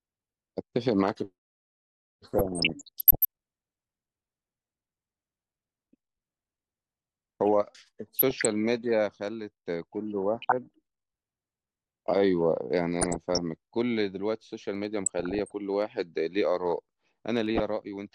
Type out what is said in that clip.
أتفق معاك فعلا هو السوشيال ميديا خلت كل واحد أيوه يعني أنا فاهمك كل دلوقتي السوشيال ميديا مخلية كل واحد ليه آراء أنا ليا رأي وأنت